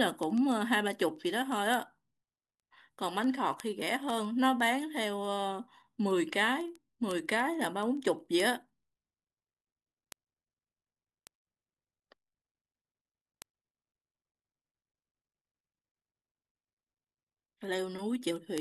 là cũng ờ, hai ba chục gì đó thôi á còn bánh khọt thì rẻ hơn nó bán theo uh, 10 cái 10 cái là ba bốn chục vậy á leo núi chèo